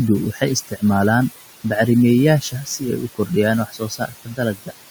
waxay isticmaalaan bacrimiyeyaasha si ay u kordhiyaan wax soo saarka dalagga.